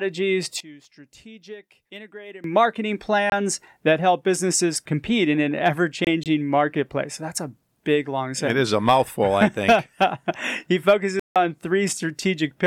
strategies to strategic, integrated marketing plans that help businesses compete in an ever changing marketplace. So that's a big long sentence. It is a mouthful, I think. he focuses on three strategic